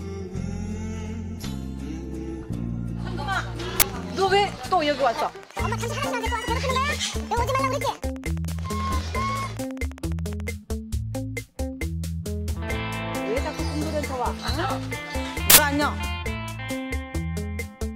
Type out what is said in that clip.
너왜또 여기 왔어? 엄마 당시 하나도 안데리 와서 계속 하는 거야? 너 오지 말라고 그랬지? 왜 자꾸 공부를 서 와? 뭘 안녕?